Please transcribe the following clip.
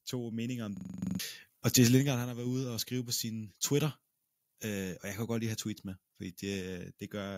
to meninger om Og Jesse Lingard, han har været ude og skrive på sin Twitter, øh, og jeg kan godt lige have tweets med, fordi det, øh, det gør,